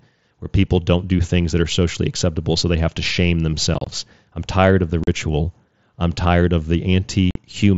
where people don't do things that are socially acceptable, so they have to shame themselves. I'm tired of the ritual. I'm tired of the anti human